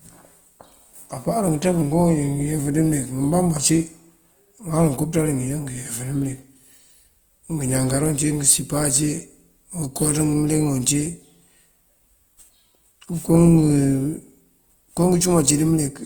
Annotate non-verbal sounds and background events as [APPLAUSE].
Á par unţëb kowun jee uyafënt dí mëlik ngëmbaŋu cí, ŋalunk uko pëţaţ ngí já ngëyafënt dí mëlik, ngënjankaru cí, ngësimpa cí, angunkawaţ bëliyëng ngun cí. [HESITATION] ngënko ngucumal ací dí mëlik.